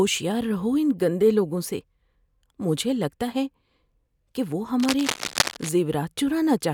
ہوشیار رہو ان گندے لوگوں سے۔ مجھے لگتا ہے کہ وہ ہمارے زیورات چرانا